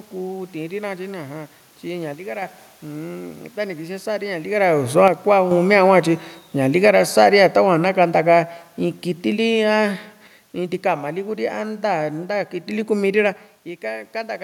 kuu tiiri nakatye ña tyi ñalika ra uu-n tani kisia sa´ri ñali ka ra i´sua kua uun mia hua tyi ñalika ra sa´ri a tava na kantaka in kiti li a in nti´kama liku ri a nta nta kitili kumiri ra ika kantaka